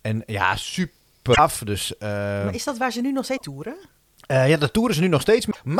En ja, super gaaf. Dus, maar is dat waar ze nu nog steeds toeren? ja, de toeren ze nu nog steeds